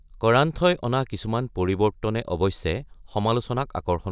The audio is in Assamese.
কৰান্থই অনা কিছুমান পৰিৱৰ্তনে অৱশ্যে সমালোচনাক আকৰ্ষণ